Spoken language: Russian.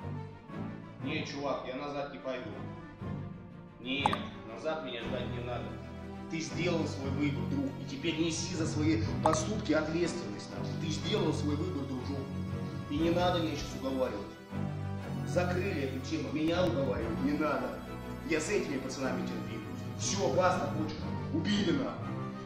Не, чувак, я назад не пойду. Нет, назад меня ждать не надо. Ты сделал свой выбор, друг, и теперь неси за свои поступки ответственность. Там. Ты сделал свой выбор, дружок. И не надо меня сейчас уговаривать. Закрыли эту тему, меня уговаривать не надо. Я с этими пацанами терпил. Все, баста, бочка. Убили нас.